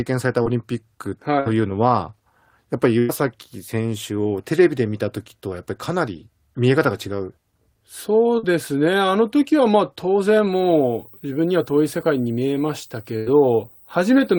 験されたオリンピックというのは、はい、やっぱり岩崎選手をテレビで見た時とはやっぱりかなり見え方が違うそうですねあの時はまあ当然もう自分には遠い世界に見えましたけど初めてのオリン